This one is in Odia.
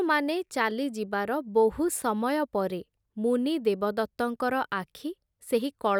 ଚୋରମାନେ ଚାଲି ଯିବାର ବହୁ ସମୟ ପରେ, ମୁନି ଦେବଦତ୍ତଙ୍କର ଆଖି, ସେହି